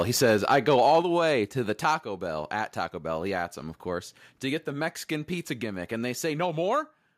He says, "I go all the way to the Taco Bell at Taco Bell." He at them, of course, to get the Mexican pizza gimmick, and they say, "No more."